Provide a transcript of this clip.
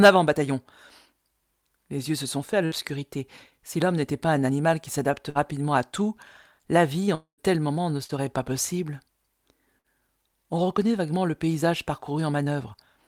avant, bataillon. Les yeux se sont faits à l'obscurité. Si l'homme n'était pas un animal qui s'adapte rapidement à tout, la vie en tels moments ne serait pas possible. On reconnaît vaguement le paysage parcouru en manœuvre.